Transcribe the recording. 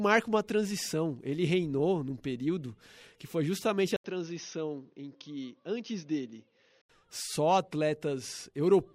marca uma transição. Ele reinou num período que foi justamente a transição em que, antes dele, só atletas europeus